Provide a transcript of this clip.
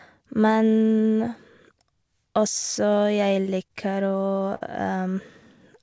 men Og så jeg liker å